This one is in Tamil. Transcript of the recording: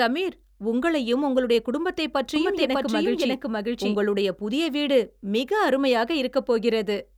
சமீர், உங்களையும் உங்களுடைய குடும்பத்தைப் பற்றியும் எனக்கு மகிழ்ச்சி. உங்களுடைய புதிய வீடு மிக அருமையாக இருக்கப் போகிறது.